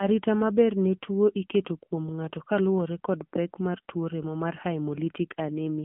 arita maber ne tuo iketo kuom ng'ato kaluwore kod pek mar tuo remo mar haemolytic anemia